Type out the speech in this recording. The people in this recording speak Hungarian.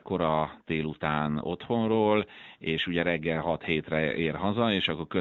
kora délután otthonról, és ugye reggel 6-7-re ér haza, és akkor